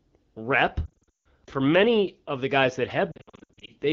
rep. For many of the guys that have been on the beat, they've